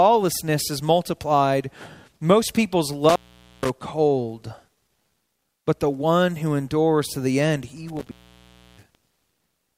lawlessness is multiplied, most people's love cold. But the one who endures to the end, he